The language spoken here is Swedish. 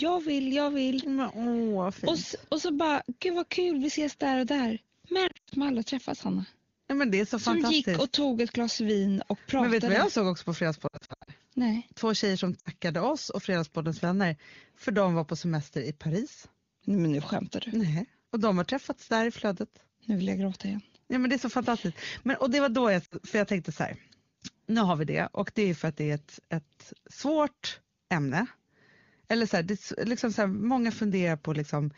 Jag vill, jag vill. Men, åh, och, och så bara, gud vad kul, vi ses där och där. Människor som aldrig träffas, Hanna. Ja, men det är så som fantastiskt. gick och tog ett glas vin och pratade. Men vet du vad jag såg också på Fredagspoddens vänner? Nej. Två tjejer som tackade oss och Fredagspoddens vänner för de var på semester i Paris. Men nu skämtar du. Nej. Och de har träffats där i flödet. Nu vill jag gråta igen. Ja, men det är så fantastiskt. Men, och det var då jag, för jag tänkte så här, nu har vi det och det är för att det är ett, ett svårt ämne. Eller så här, det, liksom så här, många funderar på, liksom,